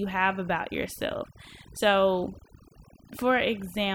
have about yourself. So, for example,